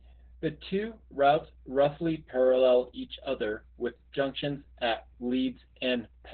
The two routes roughly parallel each other, with junctions at Leeds and